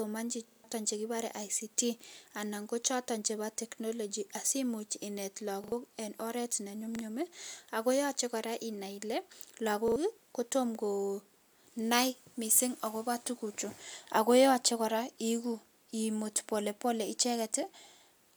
kisomanchi chichito chekiparei ICT anan kochoto chebo technology asimuch inet lakok eng oret ne nyumnyum ako yochei kora inai lakok kotomo konai mising akobo tuguchu ako yochei kora iiku imuut polepole icheket